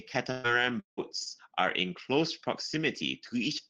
catamaran boats are in close proximity to each